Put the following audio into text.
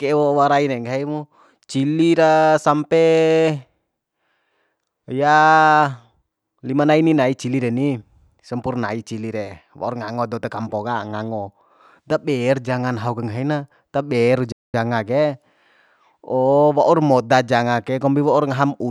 ke'e wo wa'a rai de nggahimu cili ra sampe ya lima nai ini nai cili reni sampurnai cili re waur ngango dou ta kampo ka ngango taber janga nahu ke nggahi na taber janga ke waur moda janga ke kombi waur ngaham